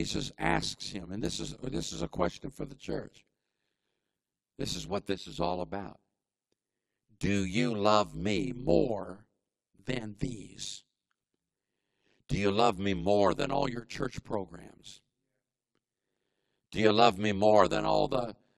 Jesus asks him, and this is, this is a question for the church. This is what this is all about. Do you love me more than these? Do you love me more than all your church programs? Do you love me more than all the